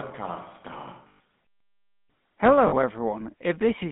podcast starts. Hello, everyone. If this is